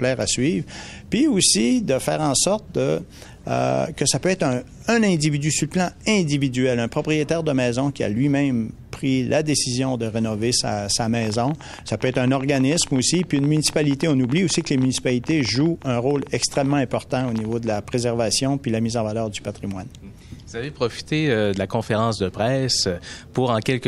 à suivre, puis aussi de faire en sorte de euh, que ça peut être un, individu sur le plan individuel, un propriétaire de maison qui a lui-même pris la décision de rénover sa, maison. Ça peut être un organisme aussi, puis une municipalité. On oublie aussi que les municipalités jouent un rôle extrêmement important au niveau de la préservation puis la mise en valeur du patrimoine. Vous avez profité euh, de la conférence de presse pour, en quelque